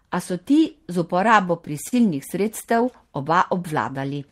A so ti, z uporabo prisilnih sredstev, oba obvladali.